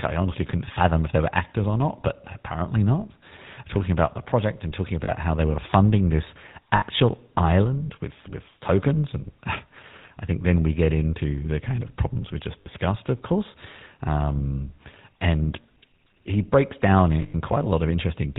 I honestly couldn't fathom if they were actors or not, but apparently not. Talking about the project and talking about how they were funding this actual island with with tokens and I think then we get into the kind of problems we just discussed, of course. Um, and he breaks down in, in, quite a lot of interesting